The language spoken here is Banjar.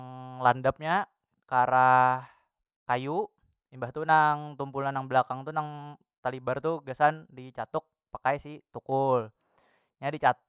landap nya ke arah kayu imbah tu nang tumpulan nang belakang tu nang talibar tu gasan dicatuk pakai si tukul, nya dicatuk